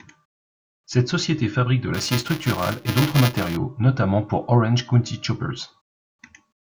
Cette société fabrique de l'acier structural et d'autre matériaux, notamment pour Orange County Choppers.